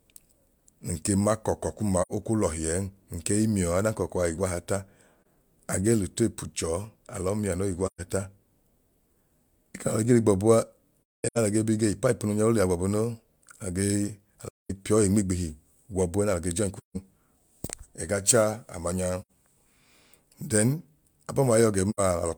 nun ke ma k'ọkọ kum ma okwu lọhi ẹẹn nkei miọọ odan k'ọkọ a ow'igwaahata, a gee l'uteepu chọọ alọ mia no w'igwaahata eko n'alọ igiili gbọbu aa, ẹna alọ ge bi ge le paipu nu nyaa, oliya gbọbu non agee piyọọ eyi nmiigbihi gbọbu ẹẹ n'alọ ge join ẹgacha amanyaa. Then abọọma iyọ gẹn maa alọ